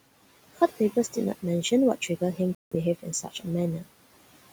court papers did not mention what triggered him behave in such A manner